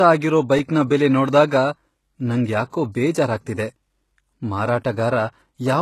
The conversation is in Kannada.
ಆಗಿರೋ ಬೈಕ್ನ ಬೆಲೆ ನೋಡ್ದಾಗ ನಂಗ್ ಯಾಕೋ ಬೇಜಾರಾಗ್ತಿದೆ. ಮಾರಾಟಗಾರ